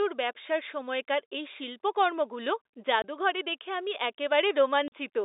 ব্যবসার সময়কার এই শিল্পকর্মগুলো জাদুঘরে দেখে আমি একেবারে রোমাঞ্চিত।